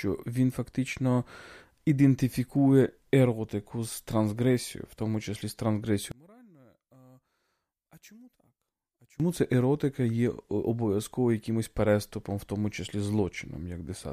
він фактично ідентифікує еротику з трансгресією, в тому числі з трансгресією моральною. А чому так? А чому ця еротика є обов'язково якимось переступом, в тому числі злочином, як Десад